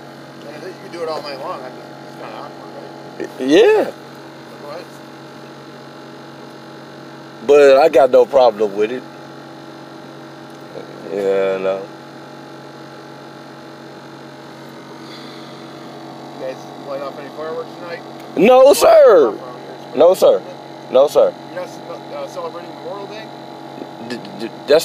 Yeah, you can do it all night long. Yeah. But I got no problem with it. Yeah, no. You guys light off any fireworks tonight? No, sir. No, sir. No, sir. You're not uh, celebrating Memorial Day? D that's